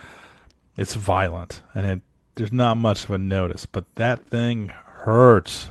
it's violent and it there's not much of a notice, but that thing hurts